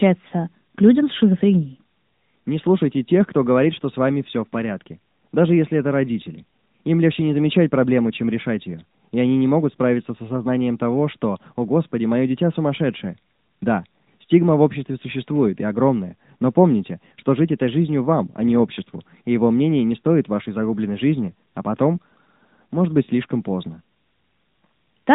обращается к людям с шизофренией. Не слушайте тех, кто говорит, что с вами все в порядке. Даже если это родители. Им легче не замечать проблему, чем решать ее. И они не могут справиться с осознанием того, что «О, Господи, мое дитя сумасшедшее». Да, стигма в обществе существует и огромная, но помните, что жить этой жизнью вам, а не обществу, и его мнение не стоит вашей загубленной жизни, а потом, может быть, слишком поздно.